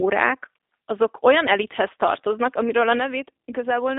órák, azok olyan elithez tartoznak, amiről a nevét igazából